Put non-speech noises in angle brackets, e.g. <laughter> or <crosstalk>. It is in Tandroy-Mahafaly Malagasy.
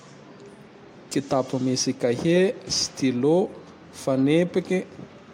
<noise> Kitapo misy <noise> Kahié, <noise> stylo, <noise> fanipike, <noise>